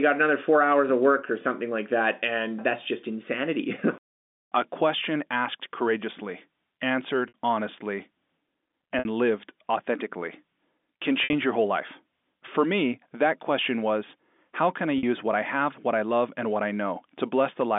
got another four hours of work or something like that. And that's just insanity. a question asked courageously, answered honestly, and lived authentically can change your whole life. For me, that question was how can I use what I have, what I love, and what I know to bless the